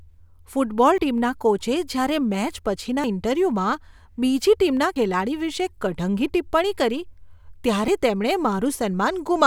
football ટીમના કોચે જ્યારે મેચ પછીના ઇન્ટરવ્યૂમાં બીજી ટીમના ખેલાડી વિશે કઢંગી ટિપ્પણી કરી, ત્યારે તેમણે મારું સન્માન